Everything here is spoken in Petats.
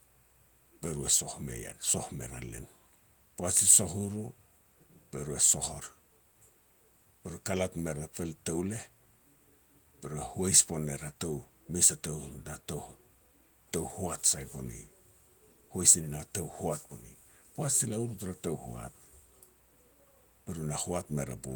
be ru e soh mer-soh mer a len. Poaj ti soh u ru be ru e soh or be ru kalat mer a pil touleh, be ru e hois pon ner a tou, mes a tou na tou-tou hoat sai pone, hois i nin a tou hoat pone. Poaj ti la u ru tara tou hoat, be ru na hoat mer a bong.